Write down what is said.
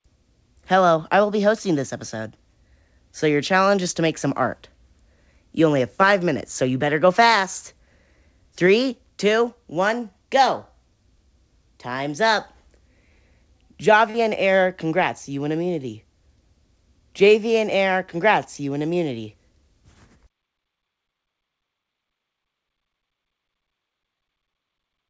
Hello, I will be hosting this episode. So, your challenge is to make some art. You only have five minutes, so you better go fast. Three, two, one, go. Time's up. Javian Air, congrats, you win immunity. Javian Air, congrats, you win immunity.